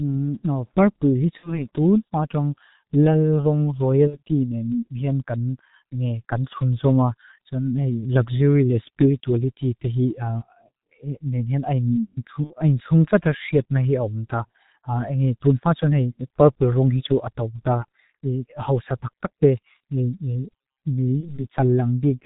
Párpúl hitxú túnfá tráng lal rong royalty ne me ghen kan tónzóma. Tón hei luxurious spirituality tehi ne nhen ayn thóng tata xét nahi áwnta. Engi túnfá tráng hei párpúl rong hitxú ataúnta. Háu sátak tak te mi tsan langbík